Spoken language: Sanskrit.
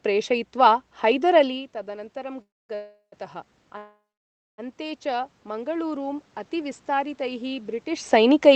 प्रेषयित्वा, हैदर् अली तदनन्तरं गतः, अन्ते च मङ्गलूरुं, अतिविस्तारितैः ब्रिटिशसैनिकैः